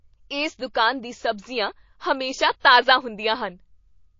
ਇਸ ਦੁਕਾਨ ਦੀ ਸਬਜ਼ੀਆਂ ਹਮੇਸ਼ਾ ਤਾਜ਼ਾ ਹੁੰਦੀਆਂ ਹਨ।